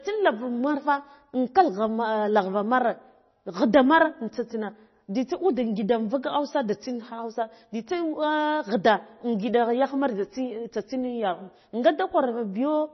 lava marfa h kalgha ma lava mare ghida mar in tsintsina ta jzitsa ude gida invuk ausa da tsin hausa jzitsiw ghida in giɗa yar magh za tsatsin ya ga da kwar biyo